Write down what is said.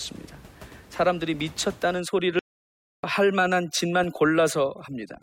사람들이 미쳤다는 소리를 할 만한 짓만 골라서 합니다.